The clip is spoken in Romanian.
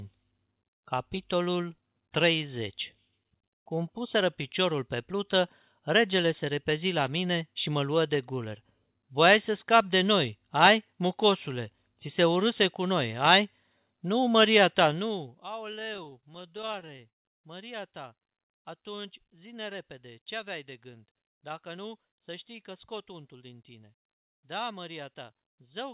Capitolul 30 Cum puseră piciorul pe plută, regele se repezi la mine și mă luă de guler. Voiai să scap de noi, ai, mucosule? Ți se urâse cu noi, ai? Nu, măria ta, nu, aoleu, mă doare, măria ta. Atunci, zine repede, ce aveai de gând? Dacă nu, să știi că scot untul din tine. Da, măria ta, Zău